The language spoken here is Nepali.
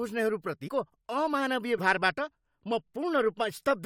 खोज्नेहरूप्रति गरेको अमानवीय व्यवहारबाट म पूर्ण रूपमा स्तब्ध